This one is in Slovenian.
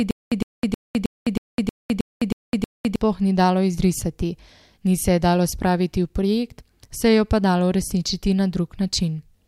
sploh ni dalo izrisati, ni se je dalo spraviti v projekt, se jo je pa dalo uresničiti na drug način.